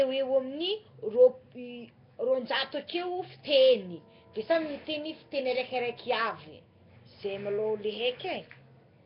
eo amin'ny roapo- roanjato akeo fiteny de samy miteny fitegny araikiaika avy ze malôha le heky e.